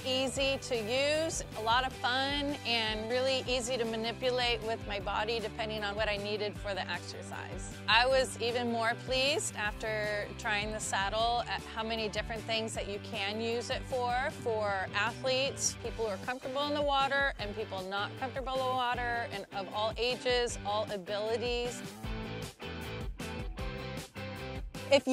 easy to use, a lot of fun and really easy to manipulate with my body depending on what I needed for the exercise. I was even more pleased after trying the saddle at how many different things that you can use it for, for athletes, people who are comfortable in the water and people not comfortable in the water and of all ages, all abilities. If